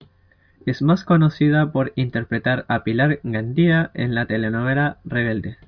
Es más conocida por interpretar a Pilar Gandía en la telenovela "Rebelde".